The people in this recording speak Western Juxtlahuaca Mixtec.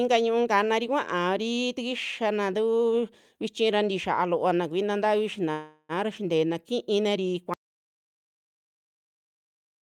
ika ñu'u kanari kaari takixana takuu vichi ra tixiaa loo na kuina ntavi xianaa ra xinteena, kiinari kuri